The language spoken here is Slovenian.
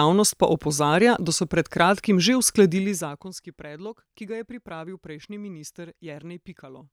javnost pa opozarja, da so pred kratkim že uskladili zakonski predlog, ki ga je pripravil prejšnji minister Jernej Pikalo.